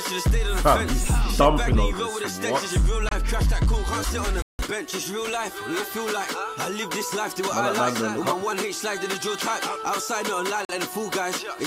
you have stayed on the Fam, fence. He's dumping on this. What? It's real life crash that cool. Can't sit on the bench. It's real life. And I feel like I live this life. Do what I, I like. On my one hit slide to the drill type. Outside, not online like the fool guys. It's